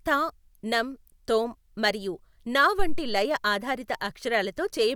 థా, నం, థోమ్ మరియు నా వంటి లయ ఆధారిత అక్షరాలతో